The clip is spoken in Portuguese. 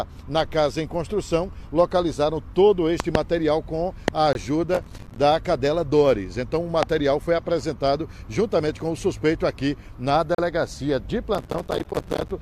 na casa em construção, localizaram todo este material com a ajuda da cadela Dores. Então, o material foi apresentado juntamente com o suspeito aqui na delegacia de plantão. Está aí, portanto,